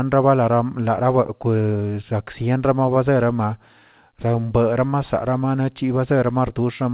ranrabalaram raraweꞌ kwe zakzieꞌn ramabazieꞌ rambera masa ramachi bazera doxa